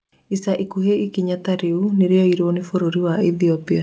ica ikuhĩ ikinya ta rĩu nirioirwo nĩ bũrũri wa Ethiopia